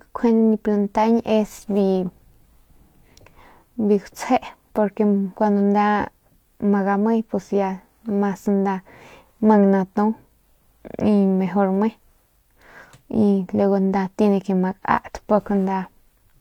nip lantaiñ es biu gatsje porque cuando nda ama magame pus ya mas nda mang natu y pus mejor me y luego nda tiene ke ama gaat nda